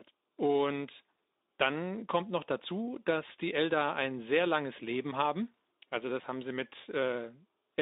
hat. Und dann kommt noch dazu, dass die Eldar ein sehr langes Leben haben. Also das haben sie mit äh,